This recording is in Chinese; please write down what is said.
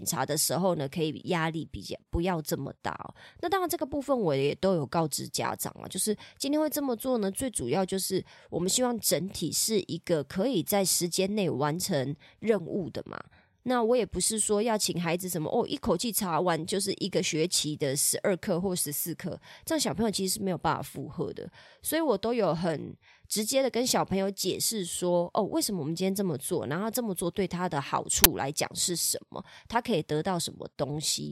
查的时候呢可以压力比较不要这么大哦。那当然这个部分我也都有告知家长啊，就是今天会这么做呢，最主要就是我们希望整体是一个可以在时间内完成任务的嘛。那我也不是说要请孩子什么哦，一口气查完就是一个学期的十二课或十四课，这样小朋友其实是没有办法负荷的，所以我都有很。直接的跟小朋友解释说，哦，为什么我们今天这么做？然后这么做对他的好处来讲是什么？他可以得到什么东西？